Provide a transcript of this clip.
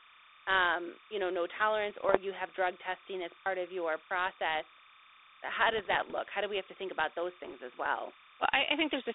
um, you know, no tolerance, or you have drug testing as part of your process, how does that look? How do we have to think about those things as well? Well, I, I think there's a